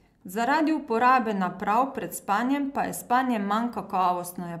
Zaradi uporabe naprav pred spanjem pa je spanje manj kakovostno, je